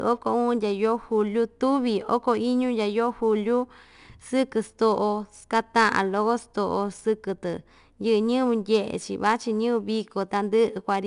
oko u'un ndya yoo juliu tuvi oko iñu ndya yoo juliu sɨkɨ sto'o kata'an loko sto'o sɨkɨ‑tɨ yɨ'ɨ ñɨvɨ ndye'e‑chi vachi ñɨvɨ viko tandɨ'ɨ kuaria